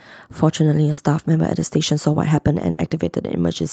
fortunately A staff member at the station saw what happened and activated the emergency